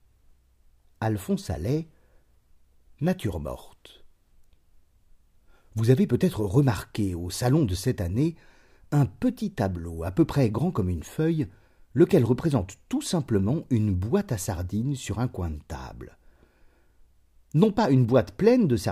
Alphonse Allais, Nature morte. Vous avez peut-être remarqué au salon de cette année un petit tableau à peu près grand comme une feuille, lequel représente tout simplement une boîte à sardines sur un coin de table. Non pas une boîte pleine de